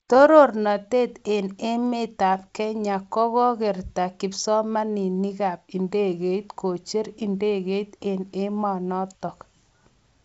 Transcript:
Torornatet eng emetab Kenya kokokerta kipsomaninikab ndekeit kochor ndekeit eng emonotok.